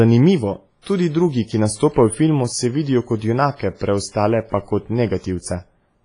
Zanimivo, tudi drugi, ki nastopajo v filmu, se vidijo kot junake, preostale pa kot negativce.